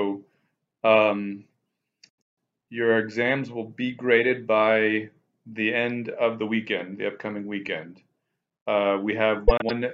um, your exams will be graded by the end of the weekend, the upcoming weekend. Uh, we have one,